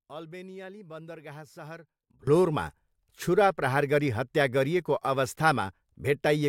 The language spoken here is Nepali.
अल्बेनियाली बन्दरगाह सहर भ्लोरमा छुरा प्रहार गरी हत्या गरिएको अवस्थामा भेट्टाइएको